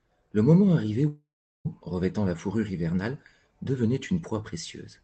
Le moment arrivait revêtant la fourrure hivernale, devenaient une proie précieuse.